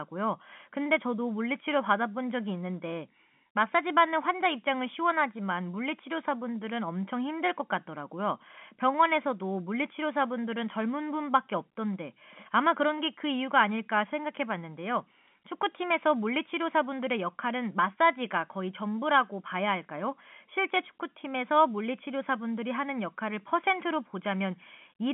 근데 저도 물리치료 받아본 적이 있는데 마사지 받는 환자 입장은 시원하지만 물리치료사분들은 엄청 힘들 것 같더라고요. 병원에서도 물리치료사분들은 젊은 분밖에 없던데 아마 그런 게 그 이유가 아닐까 생각해 봤는데요. 축구팀에서 물리치료사분들의 역할은 마사지가 거의 전부라고 봐야 할까요? 실제 축구팀에서 물리치료사분들이 하는 역할을 퍼센트로 보자면 일의